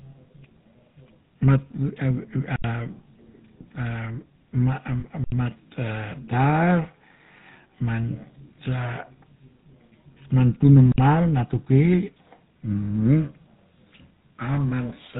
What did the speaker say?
mat av ev mat a tar, man sa man tu nu mar na tuke a man sa,